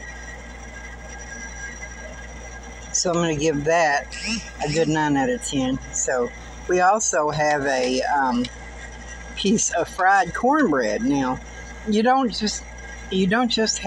So I'm going to give that a good 9 out of 10. So we also have a um, piece of fried cornbread. Now, you don't just you don't just